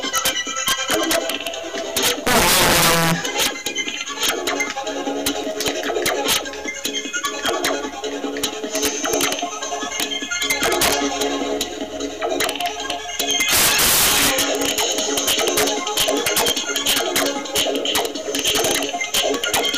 my, my, uh...